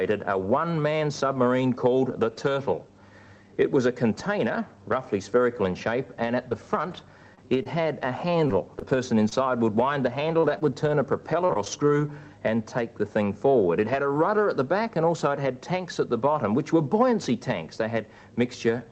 a one-man submarine called the Turtle. It was a container, roughly spherical in shape, and at the front it had a handle. The person inside would wind the handle, that would turn a propeller or screw and take the thing forward. It had a rudder at the back and also it had tanks at the bottom, which were buoyancy tanks. They had mixture